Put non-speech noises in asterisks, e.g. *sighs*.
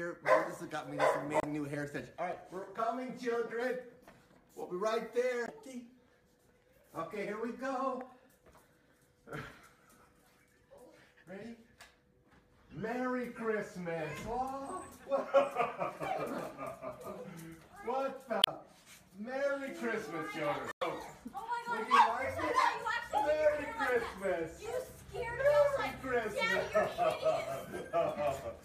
here. Melissa got me this amazing new hair extension. All right, we're coming, children. We'll be right there. Ready? Okay, here we go. *sighs* Ready? Merry Christmas. *laughs* what the? Merry Christmas, children. joke. Oh my God. Did you like *laughs* it? Merry Christmas scared Merry like, Christmas. Daddy, you're